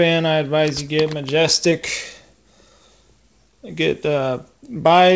fan, I advise you get Majestic. Get uh, buy